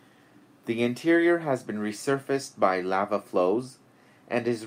The interior has been resurfaced by lava flows, and is